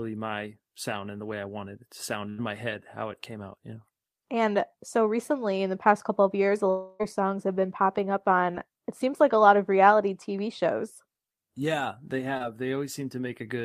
my sound and the way I wanted it to sound in my head, how it came out, you know. And so recently, in the past couple of years, a your songs have been popping up on, it seems like a lot of reality TV shows. Yeah, they have. They always seem to make a good